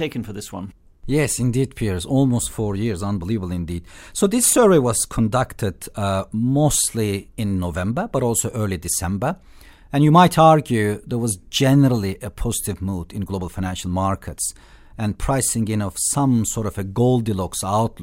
taken for this one? Yes, indeed, Piers. Almost four years. Unbelievable indeed. So, this survey was conducted uh, mostly in November, but also early December. And you might argue there was generally a positive mood in global financial markets and pricing in of some sort of a Goldilocks outlook